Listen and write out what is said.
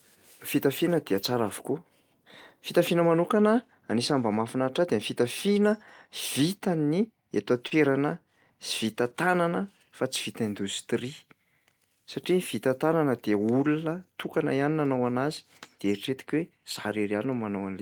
Ny fitafiana dia tsara avokoa. Fitafina manokana anisan'ny mba mahafinaritra ahy de ny fitafiana vitan'ny eto an-toerana sy vita tànana fa tsy vita indostria satria ny vita tanana dia olona tokana ihany no nanao anazy de eritreretiko hoe izaho irery ihany no manao an'lay